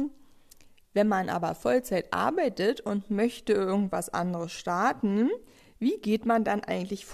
wenn man aber Vollzeit arbeitet und möchte irgendwas anderes starten, wie geht man dann eigentlich